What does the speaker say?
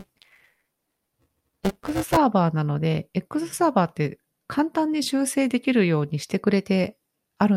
X サーバーなので、X サーバーって簡単に修正できるようにしてくれてある